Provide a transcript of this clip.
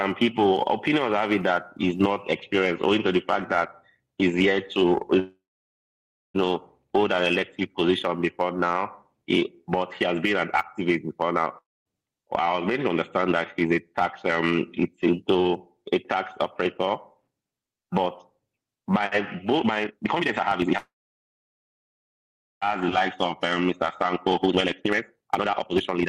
and people, opinions have it that he's not experienced owing to the fact that he's yet to, you know, hold an elective position before now, he, but he has been an activist before now. Well, I was made to understand that he's a tax, um, it's into a tax operator, but my both my the confidence I have is he has the likes of um, Mr. Sonko, who is well experienced, another opposition leader